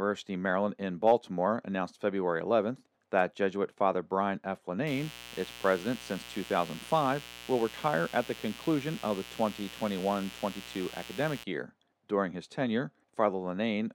University Maryland in Baltimore announced February 11th that Jesuit Father Brian F. Linnane, its president since 2005, will retire at the conclusion of the 2021 22 academic year. During his tenure, Father Linnane